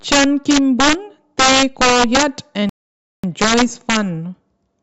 Chan Kim Boon Tay Koh Yat and Joyce Fan